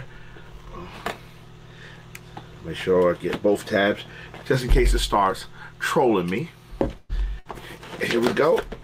Make sure I get both tabs just in case it starts trolling me. Here we go.